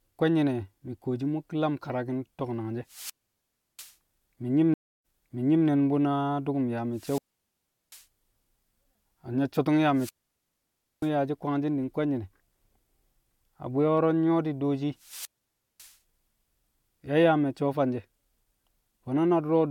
nkwe̱nyi̱ne̱ mi̱ kuwoshi mu̱ lam karaki̱n to̱k nangshi̱ e̱. Mi̱ nnyi̱m ni̱n bu̱ na du̱ku̱m yaa anya so̱tu̱ng yaa yaa shi̱ kwangshi̱n di̱ nkwe̱nyi̱ne̱? Na bwi̱ye̱ wo̱ro̱ nyu̱wo̱ di̱ dooshi yang yaa me̱cce̱ wu̱ fanshe̱. Fo̱no̱ na du̱ro̱